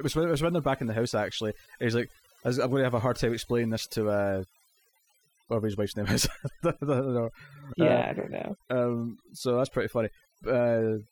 was when, it was when they're back in the house actually. he's like, "I'm going to have a hard time explaining this to uh, whatever his wife's name is." I don't know. Uh, yeah, uh, I don't know. Um, so that's pretty funny. Uh,